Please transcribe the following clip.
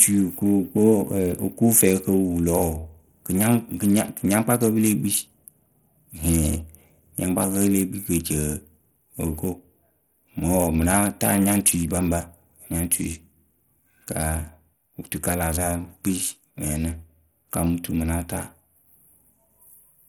otui o ko fɛɛ kɨ pɨ pu lǝ̈ wǝǝ, kɨnyaŋkpakǝ wǝ́ pɨ lée kpii kɨnyaŋkpakǝ wǝ́ e lée kpii kɨ e ci o ko ŋmǝ wɔɔ ŋmǝ ŋ́ náa taa anyaŋtui baŋpa anyaŋtui kaa otukalayǝ sa yǝ kpii mǝ ǝyǝ ǝnɨ kaa mɨ tuu ŋmǝ náa taa.